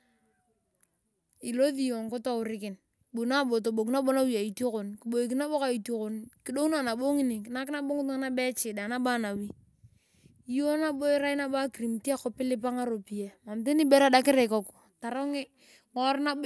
ilosi iyong kitourikin bu nato tobongnawi rutiokon kiboikin nabo kaitokon kidounae nabo ngini nak nabo ngilanga eshida nanbo anawi iyong nabo irai akirimit akwap. Ilipa ngarapiya mam tani ibore edokere ikoku tarau nguosui nabo